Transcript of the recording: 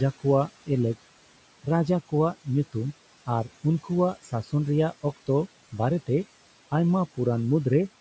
ᱠᱚᱣᱟᱜ ᱮᱞᱮᱠ, ᱨᱟᱡᱟ ᱠᱚᱣᱟᱜ ᱧᱩᱛᱩᱢ ᱟᱨ ᱩᱱᱠᱩᱣᱟᱜ ᱥᱟᱥᱚᱱ ᱨᱮᱭᱟᱜ ᱚᱠᱛᱚ ᱵᱟᱨᱮᱛᱮ ᱟᱭᱢᱟ ᱯᱩᱨᱟᱱ ᱢᱩᱫᱨᱮ